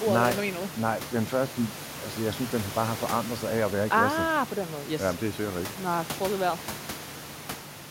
bordet, nej, hvad mener du? Nej, den første, altså jeg synes, den bare har forandret sig af at være i klasse. Ah, på den måde, yes. Ja, det er sikkert rigtigt. Nej, trukket vejret.